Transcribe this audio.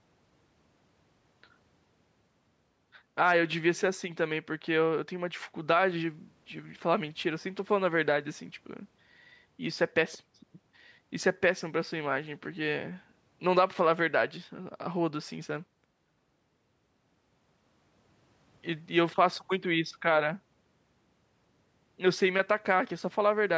Ah, eu devia ser assim também, porque eu, eu tenho uma dificuldade de, de falar mentira. Eu sempre tô falando a verdade, assim, tipo. E isso é péssimo. Isso é péssimo pra sua imagem, porque não dá pra falar a verdade a rodo, assim, sabe? E, e eu faço muito isso, cara. Eu sei me atacar, que é só falar a verdade,